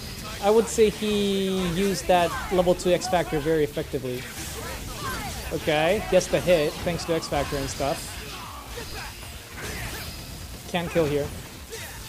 I would say he used that level 2 X Factor very effectively. Okay, gets the hit thanks to X Factor and stuff. Can't kill here.